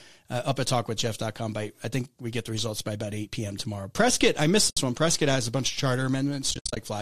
uh, up at talkwithjeff.com by, I think we get the results by about 8 p.m. tomorrow. Prescott, I missed this one. Prescott has a bunch of charter amendments, just like